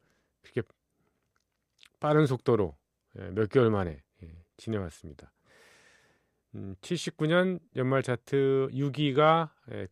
그렇게 빠른 속도로 예, 몇 개월 만에 예, 지내왔습니다. 음, 79년 연말 차트 6위가 예,